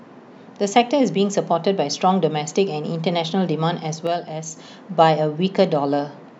the sector is being supported by strong domestic and International demand as well as by A weaker dollar